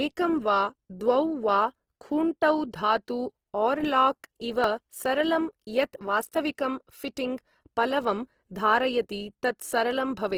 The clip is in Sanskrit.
एकं वा द्वौ वा खूंटौ धातु ओरलॉक इव सरलं यत् वास्तविकं फिटिंग् पलवम् धारयति तत् सरलं भवेत् ।